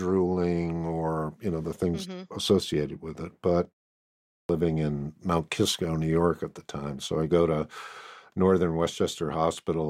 drooling or, you know, the things mm-hmm. associated with it, but living in Mount Kisco, New York at the time. So I go to Northern Westchester Hospital,